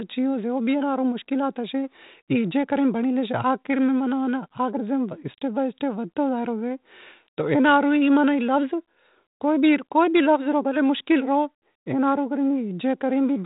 ای ھجے کرے بھنڑی لیشے، تو اینا ہاروں ای لازمی سے، کوئی بھی مشکل لفث نیں بھی ھجے کری